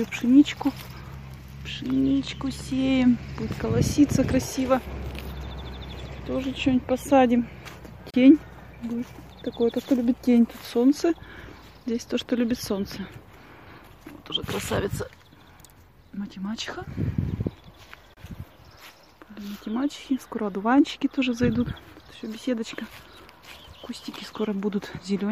пшеничку, пшеничку сеем, будет колоситься красиво, тоже что-нибудь посадим, тут тень, будет такое, то, что любит тень, тут солнце, здесь то, что любит солнце, вот уже красавица математика. Математики, скоро одуванчики тоже зайдут. Тут еще беседочка кустики скоро будут